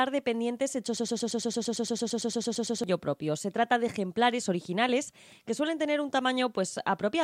de pendientes hechos sello propio. Se trata de ejemplares originales que suelen tener un tamaño pues apropiado,